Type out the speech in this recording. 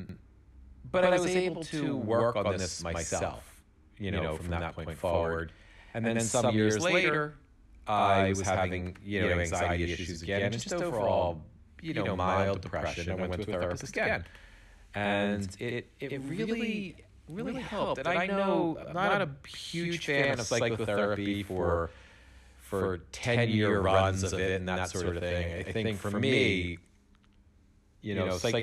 but I was able to work on this myself, you know, from that point forward. And then some years later, I was having, you know, anxiety issues again and just overall, you know, mild depression. I went to a therapist again. And it it really really helped. And I know I'm not a huge fan of psychotherapy for for 10 year runs of it and that sort of thing. I, I think for me, you know, psych,